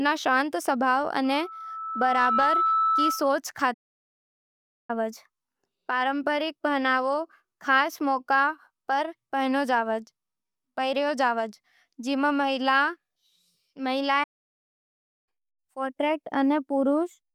शांत स्वभाव अने बराबरी री सोच खातर जावे। पारंपरिक पहनावा खास मौकावां पर पहरें जावे, जिमें महिलावां री फोल्कड्रेक्ट अने पुरुषां